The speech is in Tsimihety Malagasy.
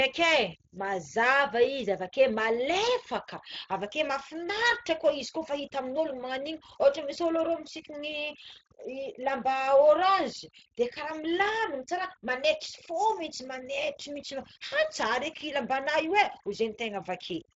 draiky é mazava izy avakeo malefaka avakeo mafinaritra koa izy ko efa ita amign'olo manan'agny igny otra misikiny lamba orange de kara milamigna tsara ka manaitra fo izy manaitra mihintsy ka tsara edy lambanao io ozy ategna avakeo.